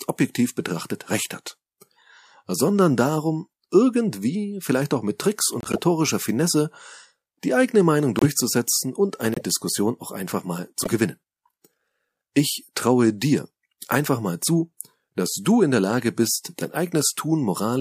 objektiv betrachtet Recht hat sondern darum, irgendwie, vielleicht auch mit Tricks und rhetorischer Finesse, die eigene Meinung durchzusetzen und eine Diskussion auch einfach mal zu gewinnen. Ich traue dir einfach mal zu, dass du in der Lage bist, dein eigenes Tun moralisch